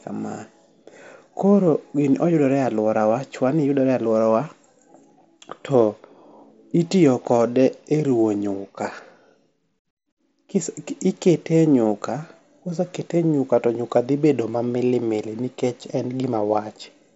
kama. Koro gini oyudore e aluora wa chwa ni yudore e aluora we. Itiyo kode e ruwo nyuka. Ikete e nyuka. Kosekete enyuka to nyuka dhi bedo ma milimili nikech e gima wach